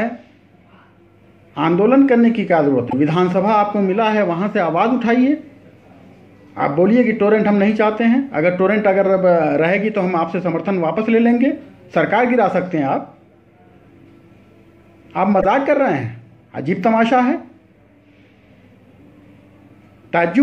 है आंदोलन करने की क्या ज़रूरत है विधानसभा आपको मिला है वहाँ से आवाज़ उठाइए आप बोलिए कि टोरेंट हम नहीं चाहते हैं अगर टोरेंट अगर रहेगी तो हम आपसे समर्थन वापस ले लेंगे सरकार गिरा सकते हैं आप आप मजाक कर रहे हैं अजीब तमाशा है ताज्जुब